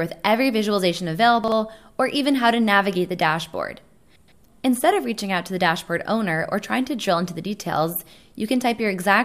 with every visualization available or even how to navigate the dashboard. Instead of reaching out to the dashboard owner or trying to drill into the details, you can type your exact